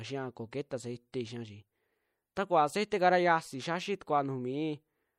xii koo ketaa ceite xia chi, ta kuvaa cete ka ra yiasii xaxi tukua nuju mii